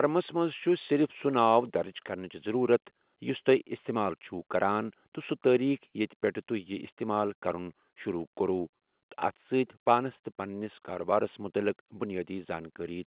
فارمَس منز چھُ صِرِف سُہ ناو درٕج کرنٕچہِ ضٔروٗرت یُس تو٘ہہِ اِستعمال چِھو کَران تہٕ سُہ تٲریٖخ ییٚتہِ پیٚٹھٕ تۄہہِ یہِ اِستعمال کَرُن شُروٗع کوٚرُو، تہٕ اَتھ سۭتۍ پانس تہٕ پنٛنِس کارٕبارس مُتعلِق بُنیٲدی زانٛکٲری